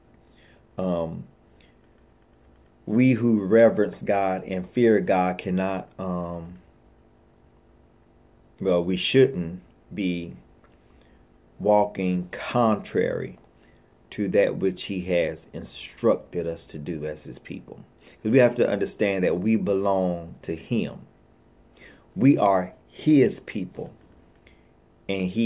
Um, we who reverence God and fear God cannot, um, well, we shouldn't be walking contrary to that which he has instructed us to do as his people. Because we have to understand that we belong to Him. We are His people. And He